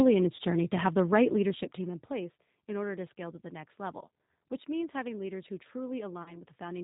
early in its journey to have the right leadership team in place in order to scale to the next level which means having leaders who truly align with the founding